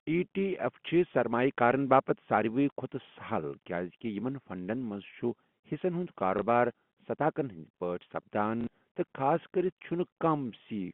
ای T F چھِ سرمایہ كارن باپت سارِوٕے کھۄتہٕ سَہَل کِیازِکہِ یِمَن فَنٛڈَن مَنٛز چُھ حِصن ہُند كاربار صتاكن ہندۍ پٲٹھۍ سپدان تہٕ خاصكرِتھ چُھنہٕ كم سی